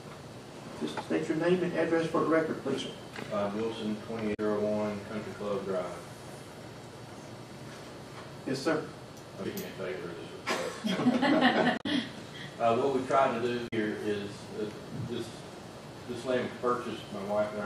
Just state your name and address for the record, please, sir. Uh, Wilson, 2801 Country Club Drive. Yes, sir. I'm speaking in favor of this request. uh, what we try to do here is uh, this this land was purchased. My wife and I